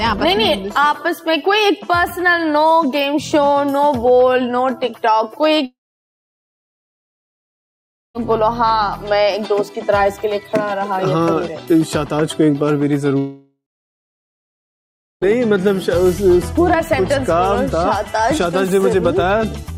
हैं आपस आपस में कोई एक personal no game show no बोल नो टिकटॉक कोई एक लोग बोलो हाँ मैं एक दोस्त की तरह इसके लिए खड़ा रहा हाँ, तो शाताज को एक बार मेरी जरूरत नहीं मतलब पूरा सेंटेंस शाताज ने मुझे बताया